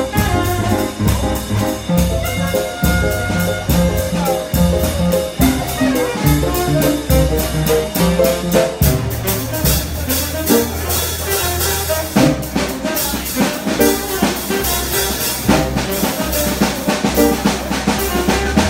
Bye.